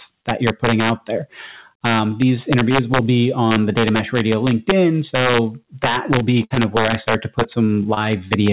that you're putting out there. Um, these interviews will be on the Data Mesh Radio LinkedIn, so that will be kind of where I start to put some live video